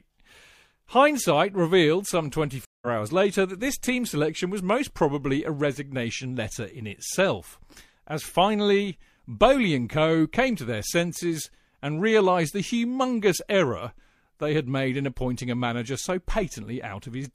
Hindsight revealed some 24 hours later that this team selection was most probably a resignation letter in itself, as finally Boehly and Co. came to their senses and realised the humongous error they had made in appointing a manager so patently out of his